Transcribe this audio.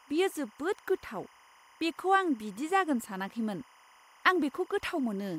बेयो जोबोद गोथाव, बेखौ आं बिदि जागोन सानाखैमोन। आं बेखौ गोथाव मोनो!